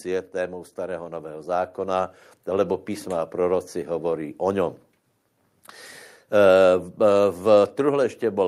je témou starého nového zákona, lebo písma a proroci hovorí o něm. Eh, v truhle ještě